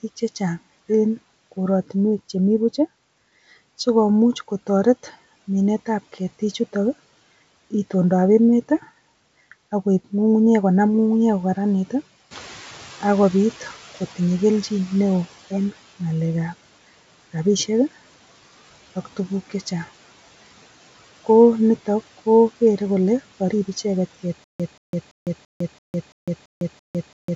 che chang en korotinwek che mii buch chii sikomuch kotoret minet ab ketik chutok itondap emet tii ak koib konam ngungunyek kokaranit tii ak kobit kotinye keljin neo en ngalek ab rabishek kii ak tukuk che chang, ko niton kokere kole korib icheket ketik